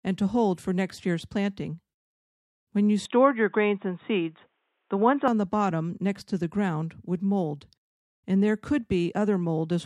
and to hold for next year's planting. When you stored your grains and seeds, the ones on the bottom next to the ground would mold, and there could be other mold as